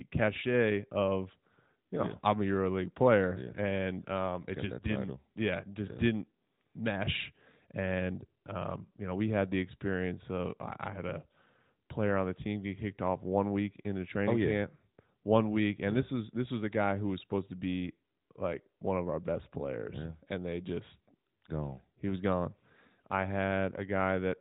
cachet of. You know, I'm a EuroLeague player, and um, it Got just didn't. Title. Yeah, just didn't mesh and um, you know, we had the experience of I had a player on the team get kicked off one week into training oh, yeah. camp, one week, and this was this was a guy who was supposed to be like one of our best players, yeah. and they just gone. He was gone. I had a guy that